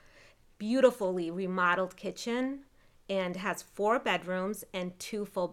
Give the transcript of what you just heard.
Beautifully remodeled kitchen and has four bedrooms and two full